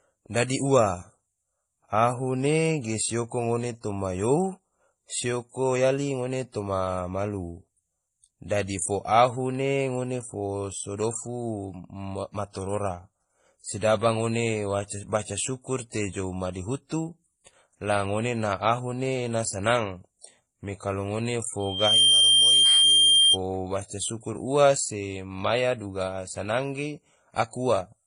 Dadi ua, ahu ne ge siyoko ngone toma you, siyoko yali ngone toma alu, dadi fo ahu ne, ngone fo so dofu matorora, sedaba ngone baca syukur te jou madihutu, la ngone na ahu ne ena ena sanang, me kalo ngone fo gahi garamoi se fo baca syukur ua se maya duga sanang ge aku ua.